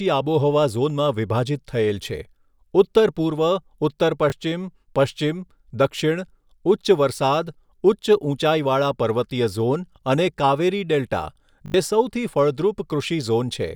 આબોહવા ઝોનમાં વિભાજિત થયેલ છે, ઉત્તરપૂર્વ, ઉત્તરપશ્ચિમ, પશ્ચિમ, દક્ષિણ, ઉચ્ચ વરસાદ, ઉચ્ચ ઊંચાઈવાળા પર્વતીય ઝોન અને કાવેરી ડેલ્ટા, જે સૌથી ફળદ્રુપ કૃષિ ઝોન છે.